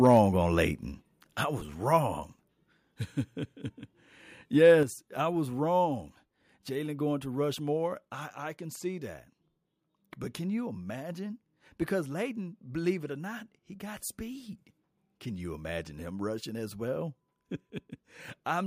wrong on Leighton. I was wrong. yes, I was wrong. Jalen going to rush more. I, I can see that. But can you imagine? Because Leighton, believe it or not, he got speed. Can you imagine him rushing as well? I'm